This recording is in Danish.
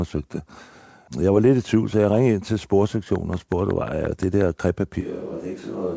undersøgte det jeg var lidt i tvivl, så jeg ringede ind til sporsektionen og spurgte, var jeg, det der krepapir, var det ikke sådan noget